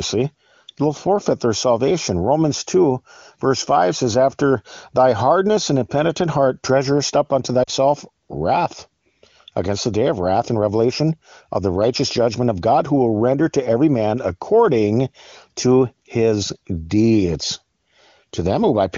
obviously, they'll forfeit their salvation. Romans 2, verse 5 says, After thy hardness and impenitent heart treasurest up unto thyself wrath against the day of wrath and revelation of the righteous judgment of God, who will render to every man according to his deeds. To them who by